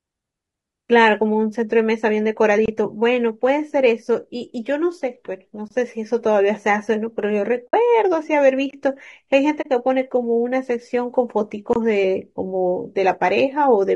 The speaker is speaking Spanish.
Claro, como un centro de mesa bien decoradito. Bueno, puede ser eso. Y, y yo no sé, bueno, no sé si eso todavía se hace, ¿no? Pero yo recuerdo así haber visto que hay gente que pone como una sección con foticos de, como de la pareja o de